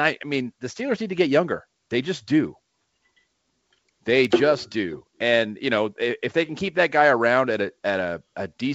night, I mean, the Steelers need to get younger. They just do. They just do. And you know, if they can keep that guy around at a at a, a decent